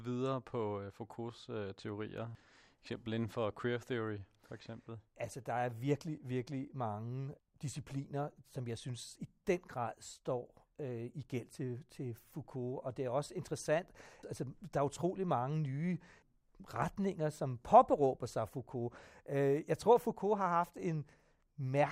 videre på øh, Foucaults øh, teorier? Eksempel inden for queer theory, for eksempel. Altså, der er virkelig, virkelig mange discipliner, som jeg synes i den grad står øh, i gæld til, til Foucault, og det er også interessant. Altså, der er utrolig mange nye retninger, som påberåber sig Foucault. Øh, jeg tror, Foucault har haft en